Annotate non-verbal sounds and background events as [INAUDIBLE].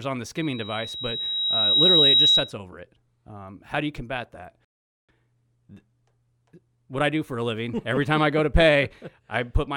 on the skimming device, but uh, literally it just sets over it. Um, how do you combat that? What I do for a living, every time I go to [LAUGHS] pay, I put my